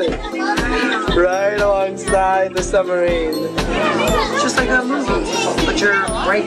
right alongside the submarine. It's just like a movie, but you're right